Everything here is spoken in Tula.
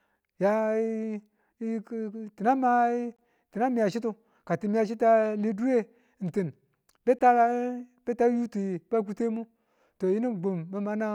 tịnamiya tinamiya chi̱tu, ka chi miya chi̱tu ta ale dure ntin beta beta yuto ba kuteng mu to yinung bimg bwemana